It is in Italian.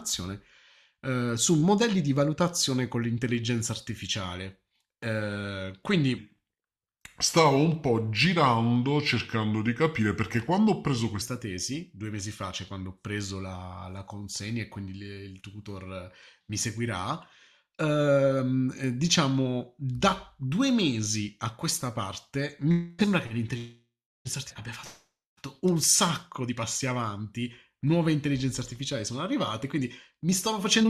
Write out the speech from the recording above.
formazione, eh, su modelli di valutazione con l'intelligenza artificiale. Eh, quindi stavo un po' girando cercando di capire perché quando ho preso questa tesi, due mesi fa, cioè quando ho preso la, la consegna e quindi il, il tutor mi seguirà, ehm, eh, diciamo da due mesi a questa parte mi sembra che l'intelligenza artificiale abbia fatto un sacco di passi avanti. Nuove intelligenze artificiali sono arrivate, quindi mi stavo facendo